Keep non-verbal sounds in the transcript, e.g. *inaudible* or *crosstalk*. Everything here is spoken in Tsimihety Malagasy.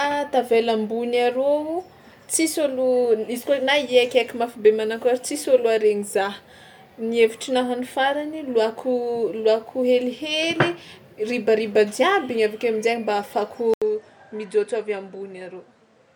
tavela ambony arô o, tsisy ôlo izy kôa na hiaikiaiky mafy be manakôry tsisy ôlo haregny za, ny hevitranahy ny farany loako loako helihely *noise* ribariba jiaby igny avy ake amin-jay mba ahafahako mijôtso avy ambony arô.